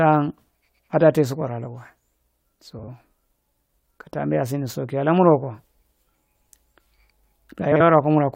addaa adaa’tai sukor alak’wae sow kataambiya sini sokiyaa lamur wakwa rayuwara kumura